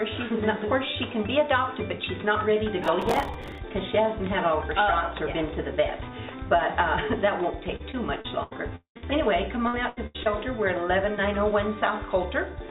She's of course she can be adopted, but she's not ready to go yet because she hasn't had all of her oh, shots yeah. or been to the vet but uh, that won't take too much longer. Anyway, come on out to the shelter. We're at 11901 South Coulter,